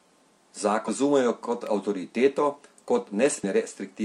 Zakon razumejo kot avtoriteto, kot in restriktiven.